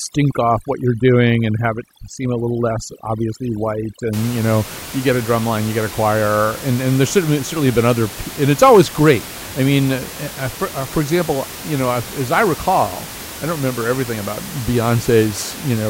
stink off what you're doing and have it seem a little less obviously white and you know you get a drum line you get a choir and and there's certainly certainly have been other and it's always great i mean uh, uh, for, uh, for, example you know as i recall i don't remember everything about beyonce's you know